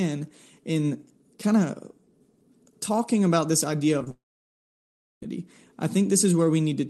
in kind of talking about this idea of Christianity. I think this is where we need to